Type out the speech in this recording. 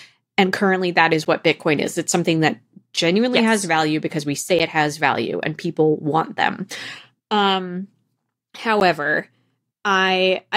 and currently that is what bitcoin is it's something that genuinely yes. has value because we say it has value and people want them um however i